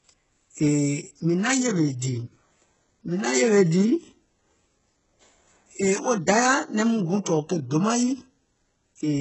yèè mìŋ naŋ yèwè dìì, mìŋ naŋ yèwè dììi, yèè wo Dayà naim guùŋ tɔ̀ɔ̀ ke dòmaŋ yii, yèè